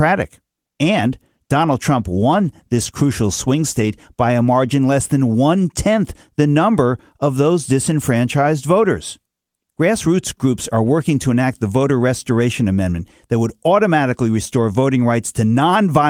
Democratic. And Donald Trump won this crucial swing state by a margin less than one tenth the number of those disenfranchised voters. Grassroots groups are working to enact the Voter Restoration Amendment that would automatically restore voting rights to nonviolent